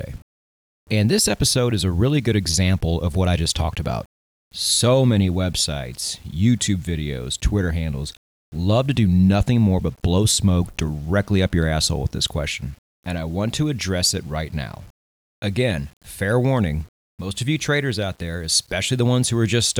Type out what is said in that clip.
And this episode is a really good example of what I just talked about. So many websites, YouTube videos, Twitter handles love to do nothing more but blow smoke directly up your asshole with this question, and I want to address it right now. Again, fair warning most of you traders out there, especially the ones who are just